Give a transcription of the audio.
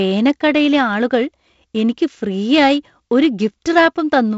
പേനക്കടയിലെ ആളുകൾ എനിക്ക് ഫ്രീയായി ഒരു ഗിഫ്റ്റ് റാപ്പും തന്നു!